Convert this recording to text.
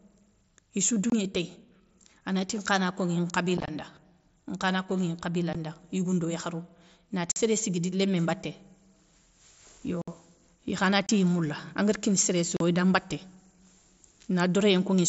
issou dounŋé téy, anati nkha na konŋi nkhabila nda, nkhana konŋi nkhabila nda, yigou ndo yakharou. Nati séré sigui di lémé mbaté, yo ikha natiy moula anguér kini séréssou oy dam mbaté na doréyé nkoŋissou